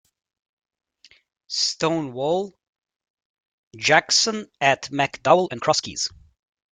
"Stonewall" Jackson at McDowell and Cross Keys.